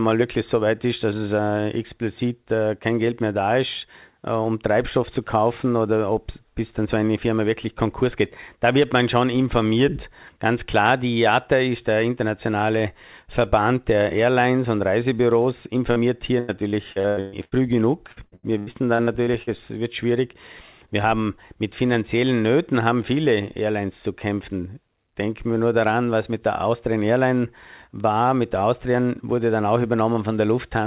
mal wirklich so weit ist, dass es äh, explizit äh, kein Geld mehr da ist, äh, um Treibstoff zu kaufen oder ob bis dann so eine Firma wirklich Konkurs geht, da wird man schon informiert. Ganz klar, die IATA ist der internationale Verband der Airlines und Reisebüros, informiert hier natürlich äh, früh genug. Wir wissen dann natürlich, es wird schwierig. Wir haben mit finanziellen Nöten haben viele Airlines zu kämpfen denke mir nur daran, was mit der Austrian Airline war. Mit der Austrian wurde dann auch übernommen von der Lufthansa.